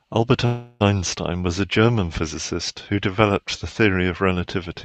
Albert Einstein was a German physicist who developed the Theory of Relativity.